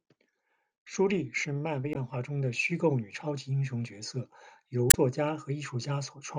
舒莉，是漫威漫画中的虚构女超级英雄角色，由作家和艺术家所创